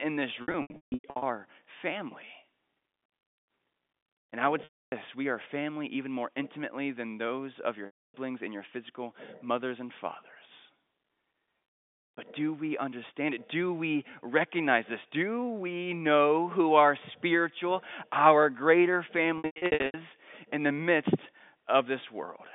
in this room, we are family. And I would this we are family even more intimately than those of your siblings and your physical mothers and fathers. But do we understand it? Do we recognize this? Do we know who our spiritual, our greater family is in the midst of this world?